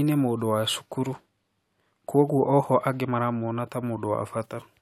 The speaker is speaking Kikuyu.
ni mũndũ wa cukurû, kwoguo ohwo angi maramuona taa mundu wa bata.